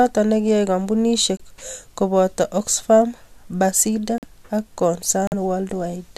noto ne kiyay kampunishe koboton Oxfam, PACIDA ak Concern Worldwide.